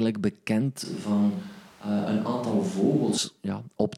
bekend van eh, een aantal vogels ja, op